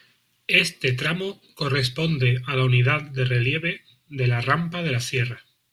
Este tramo corresponde a la unidad de relieve de la Rampa de la Sierra.